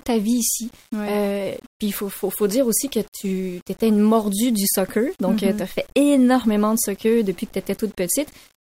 ta vie ici? Euh, puis il faut, dire aussi que tu étais une mordue du soccer, donc mhm. euh, tu as fait énormément de soccer depuis que tu étais toute petite.